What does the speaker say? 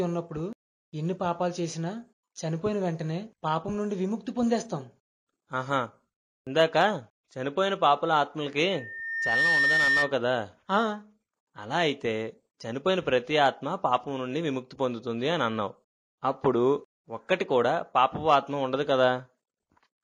ఉన్నప్పుడు ఎన్ని పాపాలు చేసినా చనిపోయిన వెంటనే పాపం నుండి విముక్తి పొందేస్తాం ఆహా ఇందాక చనిపోయిన పాపల ఆత్మలకి చలనం ఉండదని అన్నావు కదా అలా అయితే చనిపోయిన ప్రతి ఆత్మ పాపం నుండి విముక్తి పొందుతుంది అని అన్నావు అప్పుడు ఒక్కటి కూడా పాపపు ఆత్మ ఉండదు కదా